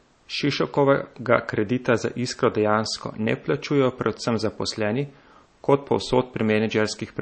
Šešokovega kredita za Iskro dejansko ne plačujejo predvsem zaposleni, kot povsod pri menedžerskih